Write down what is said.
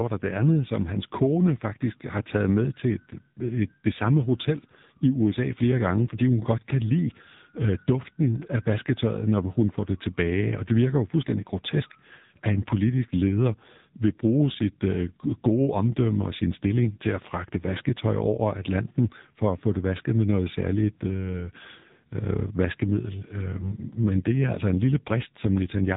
var der det andet, som hans kone faktisk har taget med til et, et, det samme hotel i USA flere gange, fordi hun godt kan lide øh, duften af vasketøjet, når hun får det tilbage. Og det virker jo fuldstændig grotesk, at en politisk leder vil bruge sit øh, gode omdømme og sin stilling til at fragte vasketøj over Atlanten for at få det vasket med noget særligt øh, øh, vaskemiddel. Øh, men det er altså en lille brist, som Netanyahu